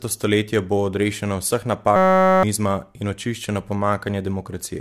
stoletje bo odrešeno vseh napak komunizma in očiščeno pomanjkanja demokracije.